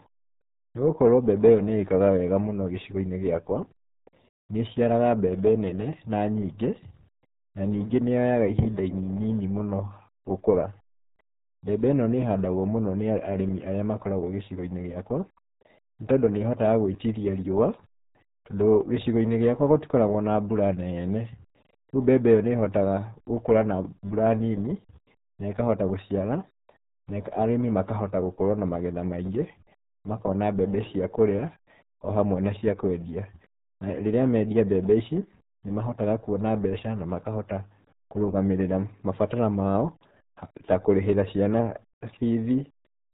nĩ gũkorwo mbembe ĩyo nĩ ĩkaga wega mũno gĩcigo-inĩ gĩakwa, nĩ ĩciaraga mbembe nene na nyingĩ, na ningĩ nĩ yoyaga ihinda inini mũno gũkũra. Mbembe ĩno nĩ ĩhandagwo mũno nĩ arĩmi arĩa makoragwo gĩcigo-inĩ gĩakwa, nĩ tondũ nĩ ĩhotaga gwĩtiria riũa, tondũ gĩcigo-inĩ gĩakwa gũtikoragwo na mbura nene, rĩu mbembe ĩyo nĩ ĩhotaga gũkũra na mbura nini, na ĩkahota gũciara na arĩmi makahota gũkorwo na magetha maingĩ, makona mbembe cia kũrĩa, o hamwe na cia kwendia, na rĩrĩa mendia mbembe ici nĩ mahotaga kwona mbeca na makahota kũrũgamĩrĩra mabataro mao, ta kũrĩhĩra ciana bithi